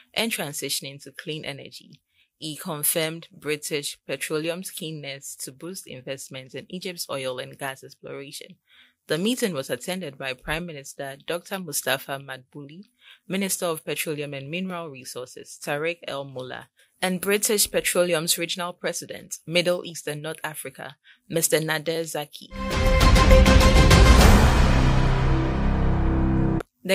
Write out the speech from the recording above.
and transitioning to clean energy he confirmed British Petroleum's keenness to boost investments in Egypt's oil and gas exploration. The meeting was attended by Prime Minister Dr. Mustafa Madbouly, Minister of Petroleum and Mineral Resources Tarek El Molla, and British Petroleum's regional president, Middle East and North Africa, Mr. Nader Zaki. The